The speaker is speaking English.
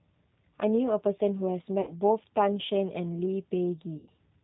I knew a person who has met both Tan Shen and Lee Peh Gee